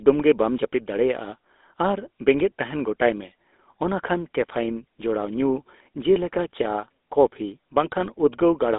ᱮᱠᱫᱚᱢᱜᱮ ᱵᱟᱢ ᱡᱟᱹᱯᱤᱫ ᱫᱟᱲᱮᱭᱟᱜᱼᱟ ᱟᱨ ᱵᱮᱸᱜᱮᱫ ᱛᱟᱦᱮᱱ ᱜᱚᱴᱟᱭ ᱢᱮ, ᱚᱱᱟ ᱠᱷᱟᱱ ᱠᱮᱯᱷᱮᱤᱱ ᱡᱚᱲᱟᱣ ᱧᱩ ᱡᱮᱞᱮᱠᱟ ᱪᱟ, ᱠᱚᱯᱷᱤ ᱵᱟᱝᱠᱷᱟᱱ ᱩᱫᱜᱟᱹᱣ